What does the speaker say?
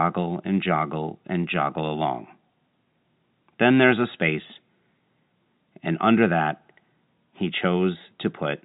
joggle and joggle and joggle along. Then there's a space, and under that, he chose to put